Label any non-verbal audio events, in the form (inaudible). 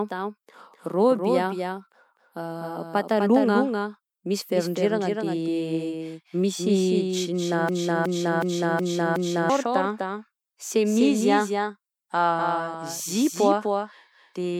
an, rôby an, (hesitation) patalogna misy velondrirana, de misy jean sôrta, semizy a, (hesitation) zipo, de